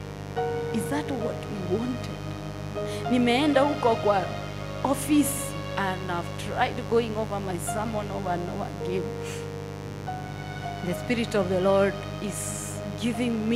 Is that what we wanted? Nimeenda huko kwa office and I've tried going over my sermon over and over again. The Spirit of the Lord is giving me